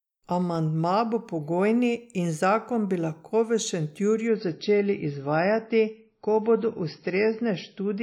Amandma bo pogojni in zakon bi lahko v Šentjurju začeli izvajati, ko bodo ustrezne študije